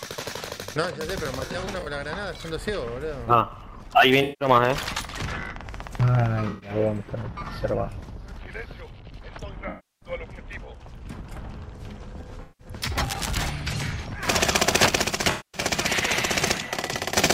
No, ya sé, pero maté a uno con la granada, siendo ciego, boludo. Ah, ahí viene más, eh. Ay, voy a observar. Silencio, estoy al objetivo.